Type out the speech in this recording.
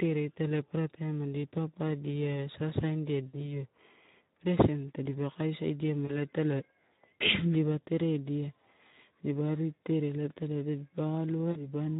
italai papara taim adi papadia, sasaindia adi io present dipa kaisaidiama la italai dipa tredia. Dipa aritetere ela italai tadipa aloa, dipa ani